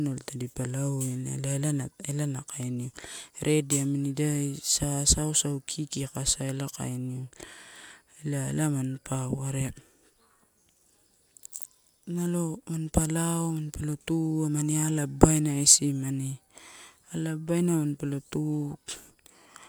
final tadipa lau uiwa, ela-ela na bainiuwa redi amini pa sausau kiki akasa ela kainiuwa. Ela, ela manpauwa, are nalo manpa amani alo, babaina isimani, ela babaina mampa tu